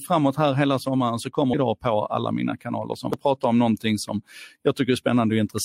framåt här hela sommaren så kommer idag på alla mina kanaler som prata om någonting som jag tycker är spännande och intressant